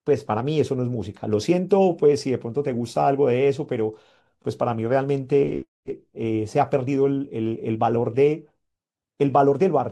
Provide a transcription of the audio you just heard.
pues para mí eso no es música. Lo siento, pues, si de pronto te gusta algo de eso, pero pues para mí realmente eh, se ha perdido el, el- el valor de el valor de lo